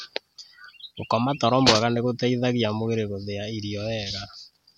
Gũkoma toro mwega nĩ gũteithagia mwĩrĩ gúthía irio wega.